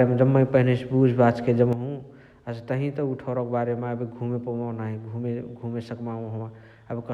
बारेमा पहिनही से जम्मै बुझ बाझके जेबहु । हसे तही त उ ठौरावक बारेमा घुमे पौबाहु नाही घुमे उमे सक्बाहु ओहवा । एबे